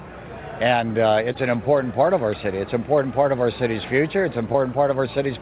And uh, it's an important part of our city. It's an important part of our city's future. It's an important part of our city's